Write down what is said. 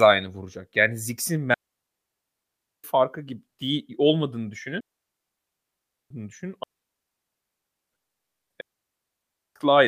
aynı vuracak. Yani Zix'in farkı gibi değil, olmadığını düşünün. vurduğunu düşünün. mantıkla aynı.